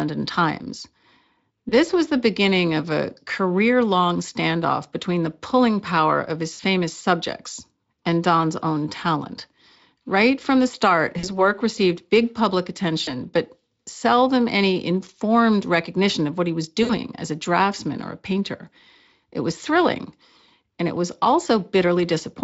London Times. This was the beginning of a career long standoff between the pulling power of his famous subjects and Don's own talent. Right from the start, work received big public attention, but seldom any informed recognition of what he was doing as a draftsman or a painter. It was thrilling, and it was also bitterly